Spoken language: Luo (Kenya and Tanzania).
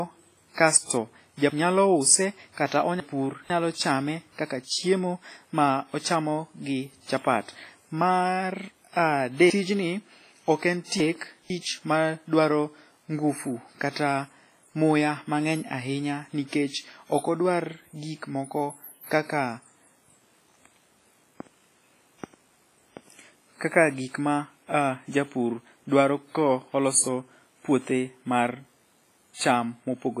kasto japur nyalo use kata onyalo chame kaka chiemo ma ochamo gi chapat. Mar adek tijni oken tich madwaro ngufu kata muya mang'eny ahinya nikech okodwar gikmoko kaka gikma japur dwaro koloso puothe mar cham mopogore